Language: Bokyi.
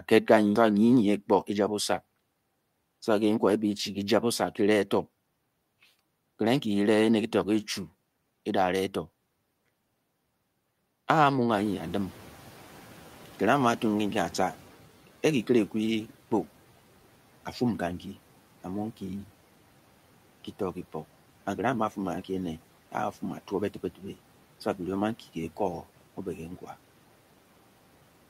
Atued hanye so ibat mye mu mu anye keja bosa so ibat kentuwa ke ja bu sa kele ke tor nke achu ateng ateng inketu